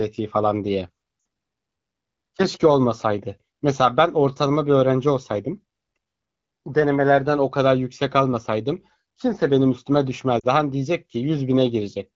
gayet iyi falan diye. Keşke olmasaydı. Mesela ben ortalama bir öğrenci olsaydım. denemelerden o kadar yüksek almasaydım kimse benim üstüme düşmezdi. Hani diyecek ki yüz bine girecek.